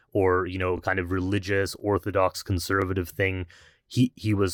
or you know kind of religious orthodox conservative thing he he was